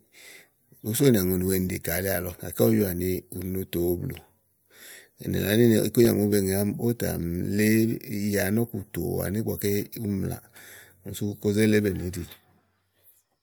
ùú sonìà ùŋonì weè nìɖìkà lèe àlɔ gàké ɔyu àni ù no tòo blù nìlɔ ɖí ni ikúnyà màa ké ówó bèé ŋe àámi ówó tà mi ya nɔ̀ku tòo ani ígbɔké úni mla sú kó zé lébènì íɖì.